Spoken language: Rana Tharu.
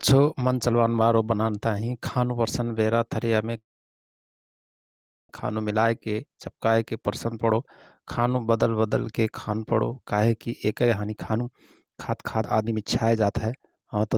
अच्छो मन चलवानबारो बनानताहिं खानु पर्सन बेरा थरियामे खानु मिलाएके चपकाएके पर्सन पणो, खानु बदल बदलके खान पणो, काहेकि एकए हानी खानु खात–खात आदमि मिच्छायजात हय ।